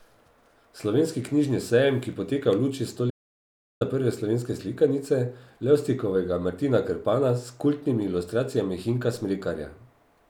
Slovenski knjižni sejem, ki poteka v luči stoletnice prve slovenske slikanice, Levstikovega Martina Krpana s kultnimi ilustracijami Hinka Smrekarja.